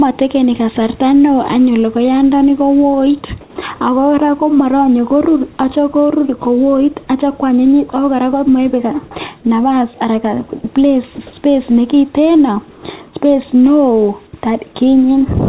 komaipe kasarta neo kekonori korur ako anyinyit.